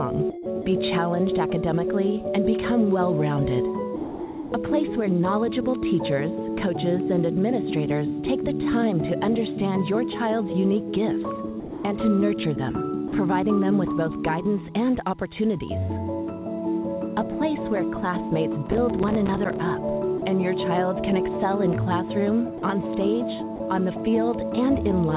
belong, be challenged academically, and become well rounded. A place where knowledgeable teachers, coaches, and administrators take the time to understand your child's unique gifts and to nurture them providing them with both guidance and opportunities. A place where classmates build one another up and your child can excel in classroom, on stage, on the field, and in